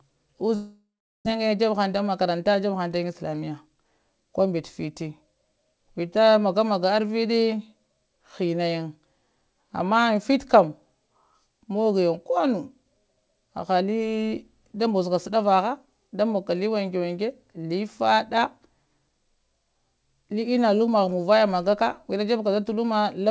uzina laullen jebb hang dan makaranta jeɓɓehan dan islamiya koh mbette fitti vita magamaga arvidi ghinaunang ama an fitti kam mogiyan kol nu aha li nda mbozaka li zavaha da mogg ka li wanka wanka li fada li enna lumaha muwaya magaka vita jeɓɓeka da talluma